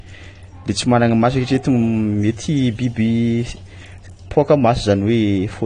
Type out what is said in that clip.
de tsy managna maso satria to mety biby s- poaka maso zany hoe